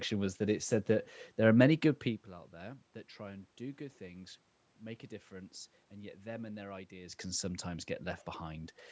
was that it said that there are many good people out there that try and do good things make a difference, and yet them and their ideas can sometimes get left behind.